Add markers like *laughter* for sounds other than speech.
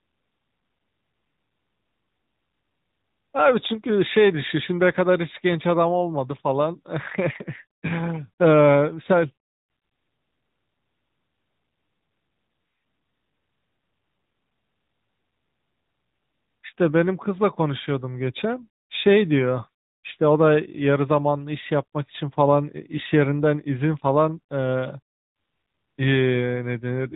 Abi çünkü şey düşün şimdiye kadar hiç genç adam olmadı falan. *laughs* Ee, misal işte benim kızla konuşuyordum geçen. Şey diyor işte o da yarı zamanlı iş yapmak için falan e, iş yerinden izin falan e, e, ne denir